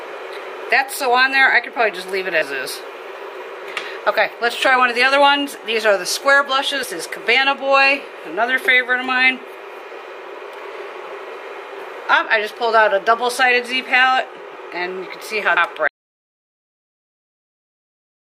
That's so on there, I could probably just leave it as is. Okay, let's try one of the other ones. These are the square blushes. This is Cabana Boy, another favorite of mine. Oh, I just pulled out a double-sided Z palette and you can see how pop right